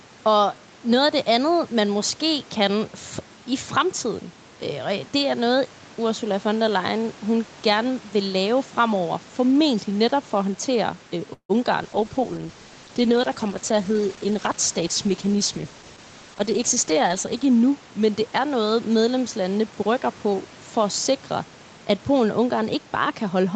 og noget af det andet, man måske kan f- i fremtiden, øh, det er noget, Ursula von der Leyen, hun gerne vil lave fremover, formentlig netop for at håndtere øh, Ungarn og Polen. Det er noget, der kommer til at hedde en retsstatsmekanisme. Og det eksisterer altså ikke endnu, men det er noget, medlemslandene brygger på for at sikre, at Polen og Ungarn ikke bare kan holde